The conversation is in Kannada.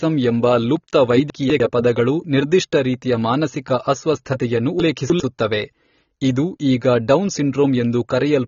ಎಂಬ ಲುಪ್ತ ವೈದ್ಯಕೀಯ ಪದಗಳು ನಿರ್ದಿಷ್ಟ ರೀತಿಯ ಮಾನಸಿಕ ಅಸ್ವಸ್ಥತೆಯನ್ನು ಉಲ್ಲೇಖಿಸುತ್ತವೆ, ಇದು ಈಗ ಡೌನ್ ಸಿಂಡ್ರೋಮ್ ಎಂದು ಕರೆಯಲ್ಪಡುವ